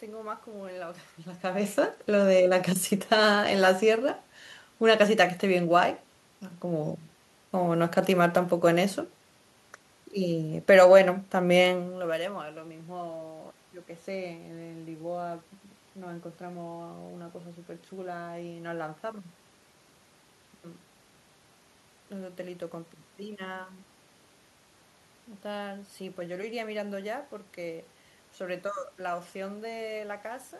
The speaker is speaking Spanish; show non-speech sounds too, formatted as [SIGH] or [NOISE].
tengo más como en la, [LAUGHS] en la cabeza lo de la casita en la sierra, una casita que esté bien guay, como, como no escatimar tampoco en eso. Y, pero bueno, también lo veremos, es lo mismo, yo qué sé, en Lisboa nos encontramos una cosa súper chula y nos lanzamos. Hmm. Un hotelito con piscina, o tal. Sí, pues yo lo iría mirando ya porque, sobre todo, la opción de la casa